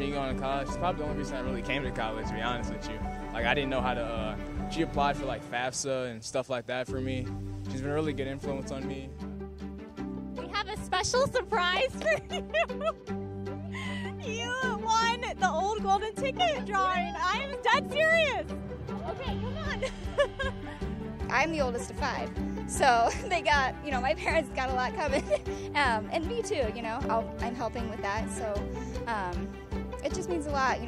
me going to college. She's probably the only reason I really came to college, to be honest with you. Like I didn't know how to uh, she applied for like FAFSA and stuff like that for me. She's been a really good influence on me. We have a special surprise for you. you won the old golden ticket drawing. I'm dead serious. Okay, come on. I'm the oldest of five, so they got, you know, my parents got a lot coming, um, and me too, you know, i am helping with that, so um, it just means a lot, you